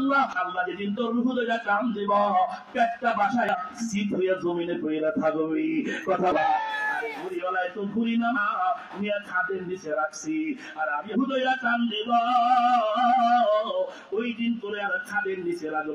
আল্লাহ আল্লাহ যেদিন তোর রুহু দইরা কাম দিব পেটটা বাসায়া শীত হইয়া জমিনে পড়িয়া থাকবি কথা তো ভুলি না মায়া খাদের নিচে রাখছি আর আমি হৃদয়া দেব ওই দিন আর খাদের নিচে